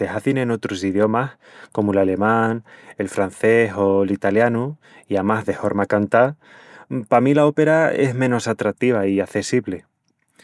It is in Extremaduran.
hazin en otrus idiomas comu l'alemán, el francés o l'italianu, i amás de horma cantá, pa mí la ópera es menos atrativa i acessibli.